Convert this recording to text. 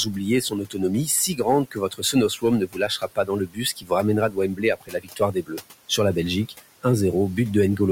oublier son autonomie, si grande que votre Sonos Room ne vous lâchera pas dans le bus qui vous ramènera de Wembley après la victoire des Bleus, sur la Belgique, 1-0, but de N'Golo